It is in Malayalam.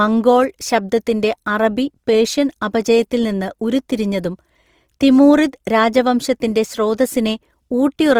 മംഗോൾ ശബ്ദത്തിന്‍റെ അറബി, പേർഷ്യൻ അപചയത്തില്‍ നിന്ന് ഉരുത്തിരിഞ്ഞതും തിമൂറിദ് രാജവംശത്തിന്‍റെ സ്രോതസ്സിനെ